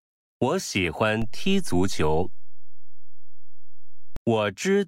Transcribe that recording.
我喜欢踢足球。我知